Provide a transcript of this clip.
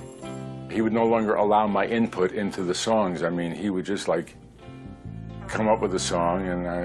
He would no longer allow my input into the songs. I mean, he would just like come up with a song and I,